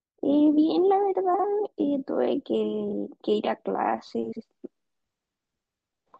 Y bien, la verdad, eh, tuve que, que ir a clases,